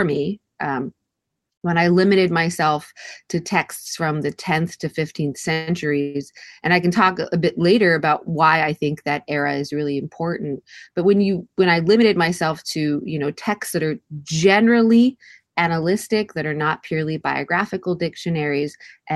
me um, when I limited myself to texts from the 10th to 15th centuries. And I can talk a bit later about why I think that era is really important. But when you when I limited myself to, you know, texts that are generally analytic that are not purely biographical dictionaries